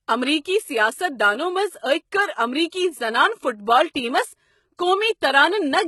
امریکی سیاست دانو منٛزٕ أکۍ کٔر امریکی زنانہٕ فٹ بال ٹیمس قومی ترانہ نہٕ